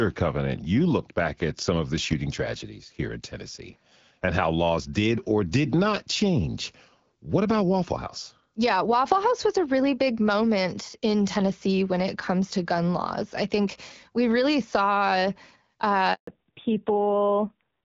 Covenant, you looked back at some of the shooting tragedies here in Tennessee and how laws did or did not change. What about Waffle House? Yeah, Waffle House was a really big moment in Tennessee when it comes to gun laws. I think we really saw uh, people